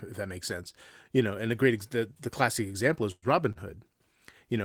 if, that makes sense. You know, and a great ex- the, the classic example is Robin Hood. You know,